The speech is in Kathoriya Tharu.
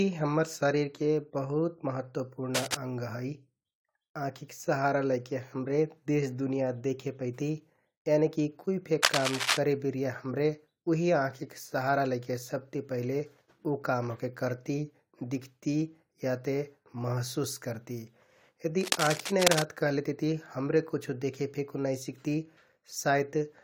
हम्मर शरिरके बहुत महत्वपुर्ण अंग है । आँखिक सहारा लैके हमरे देश, दुनियाँ देखेपैति यानिकि कुइ फेक काम करेबिरिया हमरे उहि आँखिक सहारा लैके सबति पहिले उ काम ओहके करति, दिख्ति याते महसुस करति । यदि आँखि नाइ रहत कहलेतिति हमरे कुछु देखे फेकुन नाइ सिकति । सायत